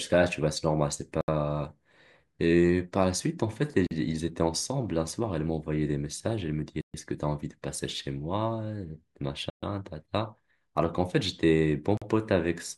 jusqu'à là, tu vois, c'est normal, c'est pas... Et par la suite, en fait, ils ils étaient ensemble un soir, elle m'a envoyé des messages, elle me dit, est-ce que t'as envie de passer chez moi, machin, tata. Alors qu'en fait, j'étais bon pote avec